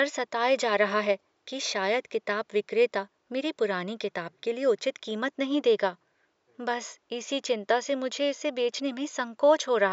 सताए जा रहा है कि शायद किताब विक्रेता मेरी पुरानी किताब के लिए उचित कीमत नहीं देगा। बस इसी चिंता से मुझे इसे बेचने में संकोच हो रहा